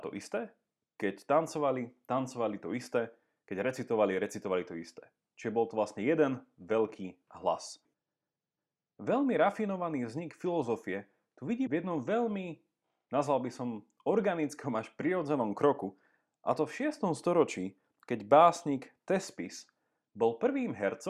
to isté. Keď tancovali, tancovali to isté. Keď recitovali, recitovali to isté. Čiže bol to vlastne jeden veľký hlas. Veľmi rafinovaný vznik filozofie tu vidí v jednom veľmi Nazval by som organickom až prirodzenom kroku, a to v 6. storočí, keď básnik Tespis bol prvým hercom,